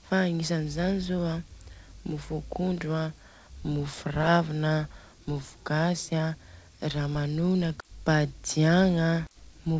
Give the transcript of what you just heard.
agnisany zany zô an, mofo akondro an, mofo raviny an, mofo Gasy an, ramanonaka an, badiagna an,